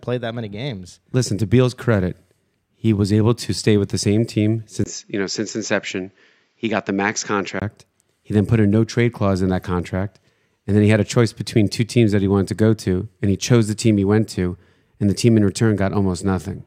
played that many games. Listen, to Beal's credit, he was able to stay with the same team since, you know, since inception. He got the max contract. He then put a no trade clause in that contract. And then he had a choice between two teams that he wanted to go to, and he chose the team he went to, and the team in return got almost nothing.